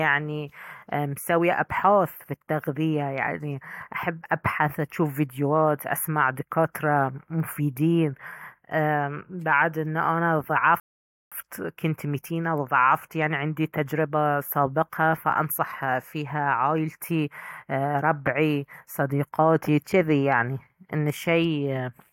يعني ايه مسوية ابحاث في التغذية يعني احب ابحث اشوف فيديوات اسمع دكاتره مفيدين ايه بعد ان انا ضعفت كنت متينة وضعفت يعني عندي تجربة سابقة فأنصح فيها عايلتي ايه ربعي صديقاتي جذي يعني ان شي